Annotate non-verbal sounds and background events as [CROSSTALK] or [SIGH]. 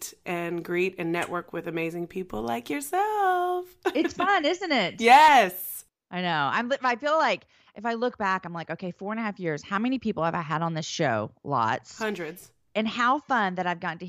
and greet and network with amazing people like yourself. It's [LAUGHS] fun, isn't it? Yes. I know. I'm I feel like if I look back, I'm like, okay, four and a half years, how many people have I had on this show? Lots. Hundreds and how fun that I've gotten to